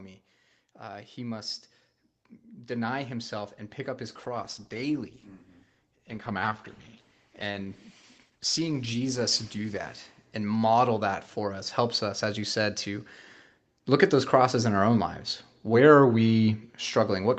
me, uh, he must deny himself and pick up his cross daily mm-hmm. and come after me. And seeing Jesus do that and model that for us helps us, as you said, to look at those crosses in our own lives. Where are we struggling? What